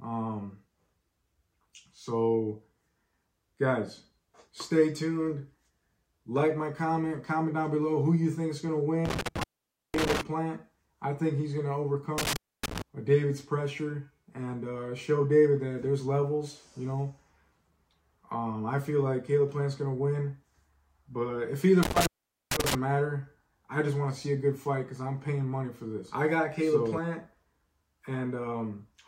Um, so, guys, stay tuned. Like my comment. Comment down below who you think is going to win. Plant. I think he's going to overcome. David's pressure and uh, show David that there's levels, you know. Um, I feel like Caleb Plant's going to win. But if either matter. I just want to see a good fight because I'm paying money for this. I got Caleb so, Plant, and um,